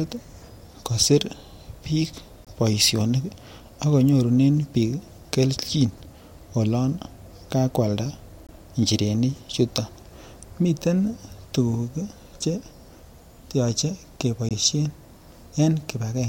kosir bik boishonik kii an konyorunen bik kii keljin olon kakwalda inchirenik chuton. Miten tukuk kii cheyoche keboishen en kipagenge